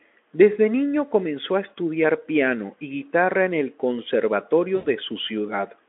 Desde niño comenzó a estudiar piano y guitarra en el conservatorio de su ciudad.